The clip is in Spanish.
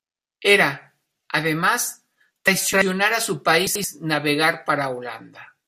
Era, además, traicionar a su país navegar para "Holanda".